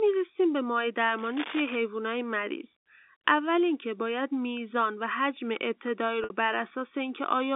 میرسیم به مایع درمانی توی حیوانای مریض. اول اینکه باید میزان و حجم ابتدایی رو بر اساس اینکه آیا